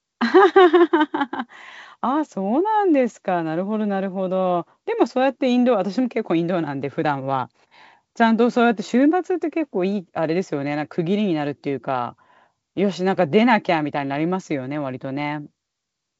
あははははあ、そうなんですか。なるほど、なるほど。でもそうやってインド、私も結構インドなんで、普段は。ちゃんとそうやって週末って結構いい、あれですよね。なんか区切りになるっていうか、よし、なんか出なきゃみたいになりますよね、割とね。